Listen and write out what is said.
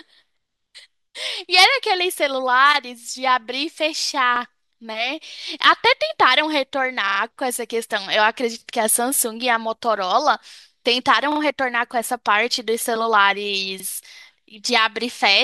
E era aqueles celulares de abrir e fechar, né? Até tentaram retornar com essa questão. Eu acredito que a Samsung e a Motorola tentaram retornar com essa parte dos celulares de abre e fecha,